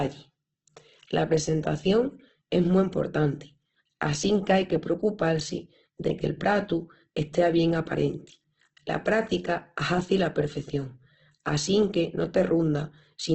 La presentación es mu emportanti, assín qu'ai que precupal-si de que'l pratu estea bien aparenti. La prática hazi la perfeción, assinque no te rundas si